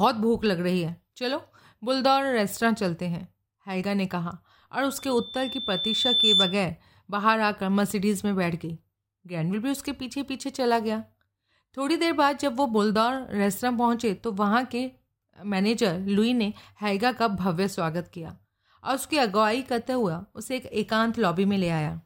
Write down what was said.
बहुत भूख लग रही है चलो बुलदौर रेस्टोरेंट चलते हैं हैगा ने कहा और उसके उत्तर की प्रतीक्षा के बगैर बाहर आकर मर्सिडीज़ में बैठ गई ग्रैंडविल भी उसके पीछे पीछे चला गया थोड़ी देर बाद जब वो बुलदौर रेस्टोरेंट पहुँचे तो वहाँ के मैनेजर लुई ने हैगा का भव्य स्वागत किया और उसकी अगुवाई करते हुए उसे एक एकांत लॉबी में ले आया